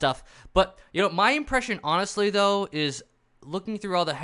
stuff. But you know, my impression, honestly, though, is looking through all the